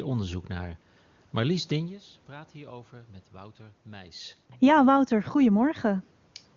onderzoek naar. Marlies Dinjes praat hierover met Wouter Meijs. Ja, Wouter, goedemorgen.